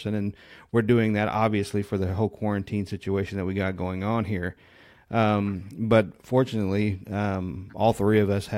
and we're doing that obviously for the whole quarantine situation that we got going on here. Um, but fortunately, um, all three of us have